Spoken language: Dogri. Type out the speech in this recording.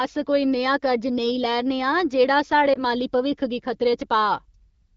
अस कोई नेहा कर्ज नेईं लै 'रने आं जेह्ड़ा साढ़े माली भविक्ख गी खतरे च पाऽ!